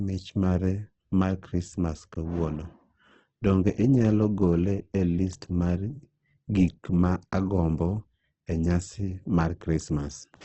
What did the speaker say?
mich mare mar Krismas kawuono. Donge inyalo gole e list mar gik ma agombo e nyasi mar Krismas?